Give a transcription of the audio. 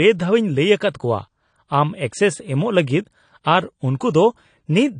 ᱓ ᱫᱷᱟᱣᱤᱧ ᱞᱟᱹᱭ ᱟᱠᱟᱫ ᱠᱚᱣᱟ ᱟᱢ ᱮᱠᱥᱮᱥ ᱮᱢᱚᱜ ᱞᱟᱹᱜᱤᱫ ᱟᱨ ᱩᱝᱠᱩ ᱫᱚ ᱱᱤᱛ